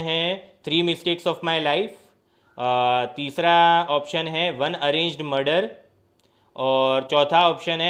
है three mistakes of my life तीसरा option है वन अरेंज्ड मर्डर और चौथा ऑप्शन है